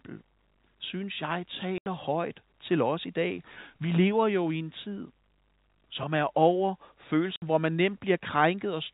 synes jeg, taler højt til os i dag. Vi lever jo i en tid, som er over følelser, hvor man nemt bliver krænket og